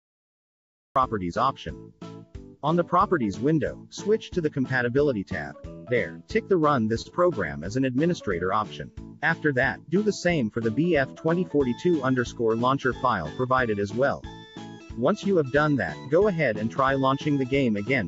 Properties option. On the Properties window, switch to the Compatibility tab. There, tick the Run this program as an administrator option. After that, do the same for the BF2042 underscore launcher file provided as well. Once you have done that, go ahead and try launching the game again